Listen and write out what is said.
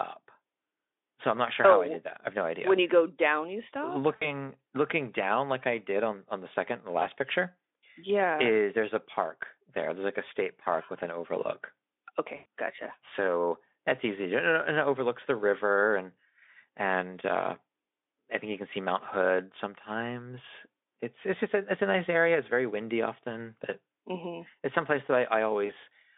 up. So I'm not sure oh, how I oh, did that. I have no idea. When you go down, you stop. Looking looking down like I did on on the second the last picture. Yeah. Is there's a park there. There's like a state park with an overlook. Okay, gotcha. So that's easy. And it overlooks the river and and uh, I think you can see Mount Hood sometimes. It's it's just a, it's a nice area. It's very windy often, but mm-hmm. it's someplace that I, I always